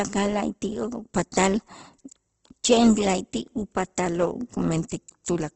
tulakal la'ayti'oo' patal chen la'ayti' upataloo' kumentik tulakal